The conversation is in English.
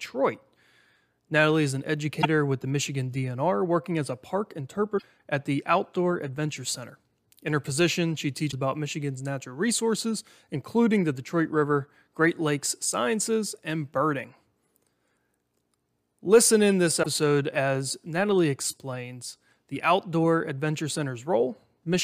Detroit. Natalie is an educator with the Michigan DNR, working as a park interpreter at the Outdoor Adventure Center. In her position, she teaches about Michigan's natural resources, including the Detroit River, Great Lakes sciences, and birding. Listen in this episode as Natalie explains the Outdoor Adventure Center's role,